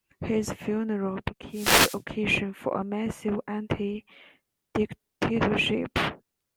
His funeral became the occasion for a massive anti-dictatorship